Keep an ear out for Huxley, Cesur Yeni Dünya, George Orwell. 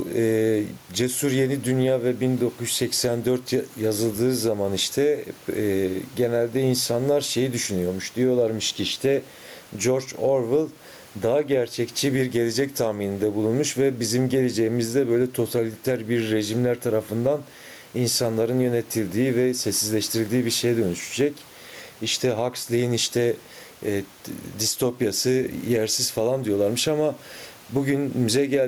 e, Cesur Yeni Dünya ve 1984 ya- yazıldığı zaman işte e, genelde insanlar şeyi düşünüyormuş. Diyorlarmış ki işte George Orwell daha gerçekçi bir gelecek tahmininde bulunmuş ve bizim geleceğimizde böyle totaliter bir rejimler tarafından insanların yönetildiği ve sessizleştirildiği bir şeye dönüşecek. İşte Huxley'in işte e, distopyası yersiz falan diyorlarmış ama bugünümüze